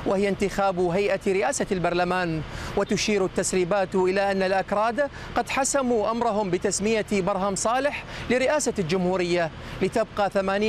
وهي انتخاب هيئه رئاسه البرلمان وتشير التسريبات الى ان الاكراد قد حسموا امرهم بتسميه برهم صالح لرئاسه الجمهوريه لتبقى ثمانيه